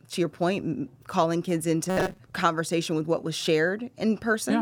to your point calling kids into conversation with what was shared in person yeah.